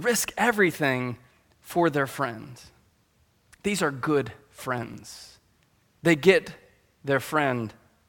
risk everything for their friend. These are good friends. They get their friend